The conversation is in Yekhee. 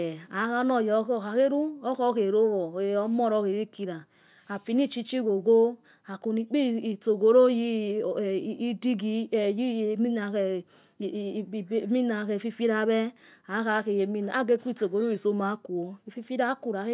okhakhelu. okhekhe lowo. okho omor lohikila afin. chichi ghogho. akunisohoro yo idigi. age kua soko vo usomi akuo ififila. aku lakhe